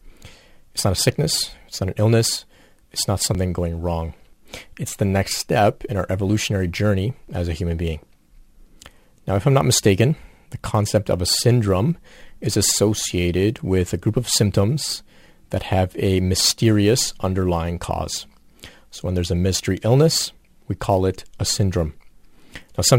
It's not a sickness, it's not an illness, it's not something going wrong. It's the next step in our evolutionary journey as a human being. Now, if I'm not mistaken, the concept of a syndrome is associated with a group of symptoms that have a mysterious underlying cause. So, when there's a mystery illness, we call it a syndrome. Now,